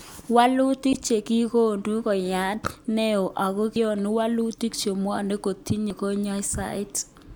Wolutik chekikonu kayanet neo ako kiyoni wolutik chebwone kotinye konyoeset